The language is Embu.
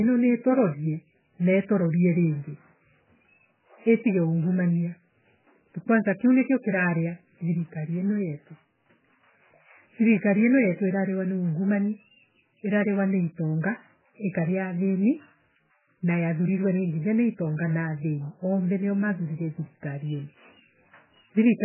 iino ni itorerie na iturorie ringi. Itige ungumania. Kiu nikio kiraria thirikari ino yetu thirikari ino yetu irariwa ni ungumania irariwa ni itonga ni athini na yathurirwe nginya ni itonga na ithiini. Othe nio mathurire thirikari ino. Thirikari